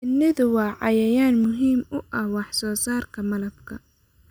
Shinnidu waa cayayaan muhiim u ah wax soo saarka malabka.